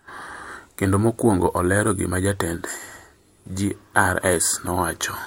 kendo mokwongo olero gima jatend GRS nowacho.